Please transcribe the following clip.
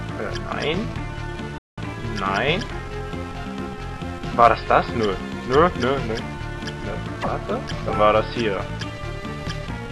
Äh, nein. Nein. War das das? Nö. Nö, nö, nö. nö. Äh, warte. Dann war das hier.